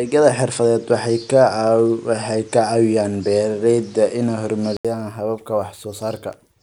Adeegyada xirfadeed waxay ka caawiyaan beeralayda inay horumariyaan hababka wax soo saarka.